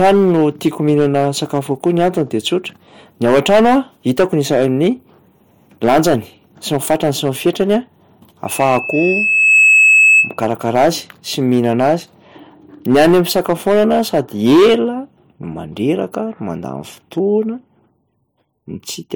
an-trano no tiako mihinana sakafo ao koa, ny antony de tsotra: ny ao antrano a hitako ny isan- ny lanjany sy ny fatrany sy ny fetrany ahafahako mikarakara azy sy mihinana azy. Ny am-pisakafoanana sady ela no mandreraka, mandany fotoana ny tsy